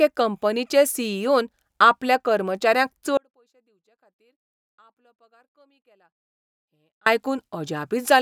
कंपनीचे C. E. ओ.न आपल्या कर्मचाऱ्यांक चड आयकून अजापित जालें